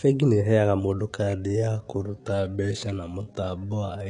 Bengi nĩheaga mũndũ kandi ya kũruta mbeca na mũtambo wa